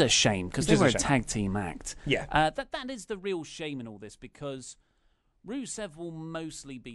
a shame because they were a, a tag team act. Yeah, uh, that that is the real shame in all this because Rusev will mostly be